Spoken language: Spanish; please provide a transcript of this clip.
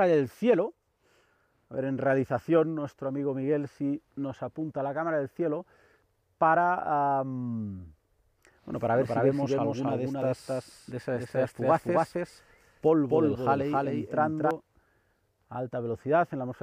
del cielo. A ver, en realización, nuestro amigo Miguel si nos apunta a la cámara del cielo para, bueno, para ver si vemos alguna de estas de esas estrellas fugaces, polvo del Halley, entrando a alta velocidad en la atmósfera